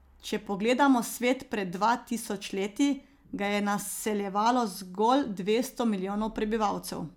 Če pogledamo svet pred dva tisoč leti, ga je naseljevalo zgolj dvesto milijonov prebivalcev.